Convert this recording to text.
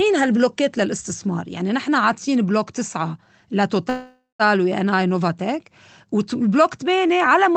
هالبلوكات للاستثمار يعني نحن عاطين بلوك تسعة لتوتال وي ان اي نوفاتيك وبلوك 8 على